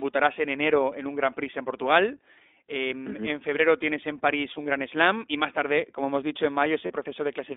debutarás en enero en un Gran Prix en Portugal, eh, En febrero tienes en París un gran slam y más tarde, como hemos dicho, en mayo ese proceso de